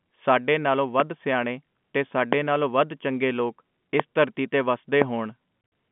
ਸਾਡੇ ਨਾਲੋਂ ਵੱਧ ਸਿਆਣੇ ਤੇ ਸਾਡੇ ਨਾਲੋਂ ਵੱਧ ਚੰਗੇ ਲੋਕ ਇਸ ਧਰਤੀ ਤੇ ਵਸਦੇ ਹੋਣ.